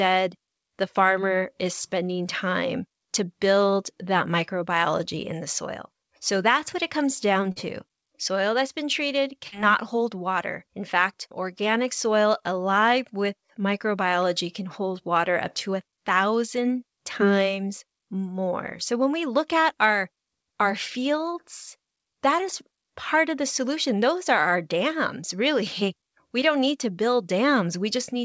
instead, the farmer is spending time to build that microbiology in the soil. So that's what it comes down to. Soil that's been treated cannot hold water. In fact, organic soil alive with microbiology can hold water up to a thousand times more. So when we look at our, our fields, that is part of the solution. Those are our dams, really. We don't need to build dams. We just need